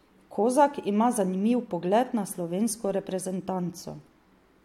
Kozak ima zanimiv pogled na slovensko reprezentanco.